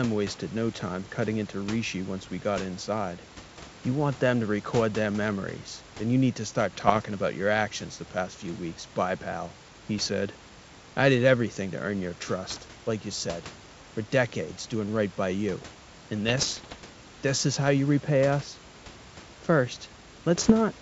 wasted no time cutting into Rishi once we got inside. You want them to record their memories, then you need to start talking about your actions the past few weeks, bipal he said. I did everything to earn your trust, like you said, for decades doing right by you. And this? This is how you repay us? First, let's not,